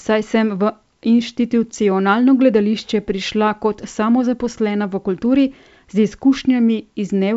saj sem v inštitucionalno gledališče prišla kot samozaposlena v kulturi, z izkušnjami iz